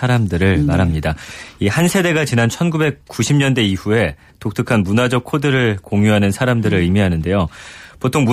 사람들을 음. 말합니다. 이 한 세대가 지난 1990년대 이후에 독특한 문화적 코드를 공유하는 사람들을 음. 의미하는데요. 보통